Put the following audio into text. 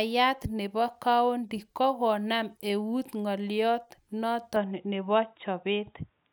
nebo kaundi kokanam eut ngalyot noto nebo chobet .